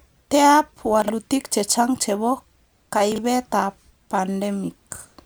Koneteab walutik chechang chebo kaibetab pandemic